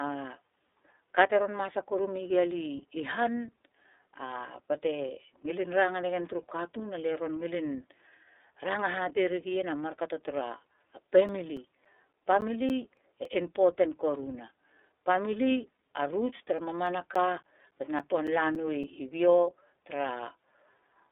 a ka te ron masa koru megi lia i han a bate ngilin ranga negen turu katuun, alie ron ngilin ranga hate regien a markato tara pamili. Pamili e inpoten koruna, pamili a ruts tara mamanaka batena töan la nou i bio tara